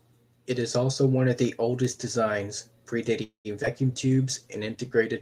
It is also one of the oldest designs, predating vacuum tubes and integrated